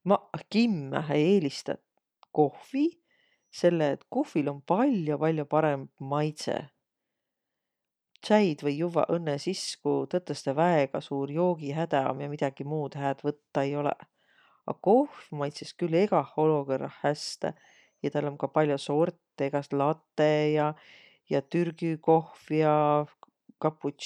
Maq kimmähe eelistä kohvi, selle et kohvil om pall'o-pall'o parõmb maidsõq. Tsäid või juvvaq õnnõ sis, ku tõtõstõ väega suur joogihädä om ja midägi muud hääd võttaq ei olõq. A kohv maitsõs külh egäh olokõrrah häste ja täl om ka pall'o sortõ, egäs- late ja, ja türgü kohv ja